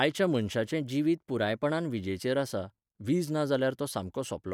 आयच्या मनशाचें जिवीत पुरायपणान विजेचेर आसा, वीज ना जाल्यार तो सामको सोंपलों